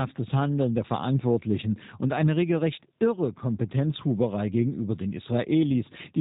Handeln der Verantwortlichen und eine regelrecht irre Kompetenzhuberei gegenüber den Israelis, die